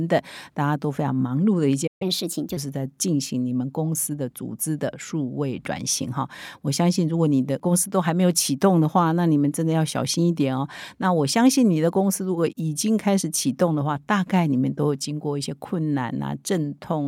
等，大家都非常忙碌的一件事情，就是在进行你们公司的组织的数位转型哈。我相信，如果你的公司都还没有启动的话，那你们真的要小心一点哦。那我相信你的公司如果已经开始启动的话，大概你们都有经过一些困难啊、阵痛